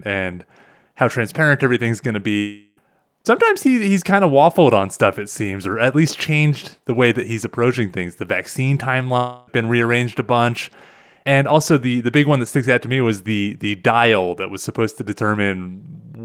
and how transparent everything's going to be, sometimes he, he's kind of waffled on stuff, it seems, or at least changed the way that he's approaching things. The vaccine timelines been rearranged a bunch. And also the the big one that sticks out to me was the the dial that was supposed to determine